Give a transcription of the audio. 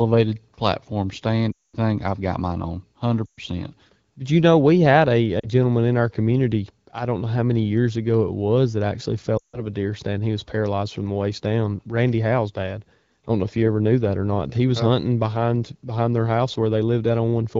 elevated platform stand anything I've got mine on 100%. But you know we had a, a gentleman in our community I don't know how many years ago it was that actually fell a deer stand. He was paralyzed from the waist down. Randy Howe's dad. I don't know if you ever knew that or not. He was oh. hunting behind behind their house where they lived at on